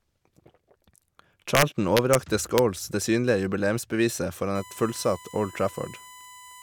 Charlton overrakte Scholes det synlige jubileumsbeviset foran et fullsatt Old Trafford.